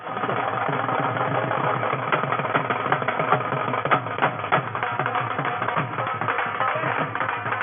Awesome.